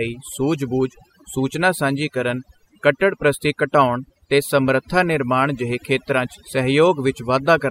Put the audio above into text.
ਲਈ ਸੂਝਬੂਝ, ਸੂਚਨਾ ਸਾਂਝੀ ਕਰਨ, ਕੱਟੜਪ੍ਰਸਤੀ ਘਟਾਉਣ ਤੇ ਸਮਰੱਥਾ ਨਿਰਮਾਣ ਜਿਹੇ ਖੇਤਰਾਂ 'ਚ ਸਹਿਯੋਗ ਵਿੱਚ ਵਾਧਾ